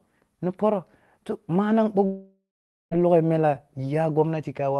ni poroh, tur, manang bo lughe mella iya gomnati ya